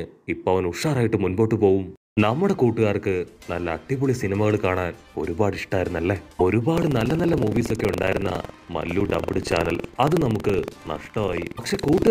ഇപ്പൊ അവൻ ഉഷാറായിട്ട് മുൻപോട്ട് പോവും നമ്മുടെ കൂട്ടുകാർക്ക് നല്ല അടിപൊളി സിനിമകൾ കാണാൻ ഒരുപാട് ഇഷ്ടമായിരുന്നല്ലേ ഒരുപാട് നല്ല നല്ല മൂവീസൊക്കെ ഉണ്ടായിരുന്ന മല്ലു ഡബ്ഡ് ചാനൽ അത് നമുക്ക് നഷ്ടമായി പക്ഷെ